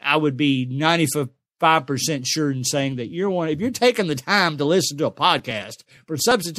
I would be 95, 5% sure in saying that you're one, if you're taking the time to listen to a podcast for substitute